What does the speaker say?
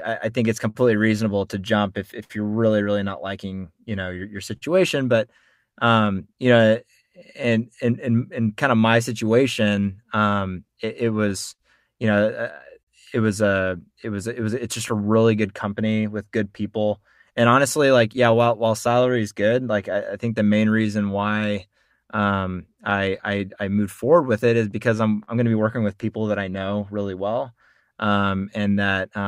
I, I think it's completely reasonable to jump if if you're really really not liking you know your, your situation, but um, you know and and and, and kind of my situation, um, it, it, was, you know, uh, it was a, it was, it was, it's just a really good company with good people. And honestly, like, yeah, while while salary is good, like, I, I think the main reason why, um, I, I I moved forward with it is because I'm I'm going to be working with people that I know really well, um, and that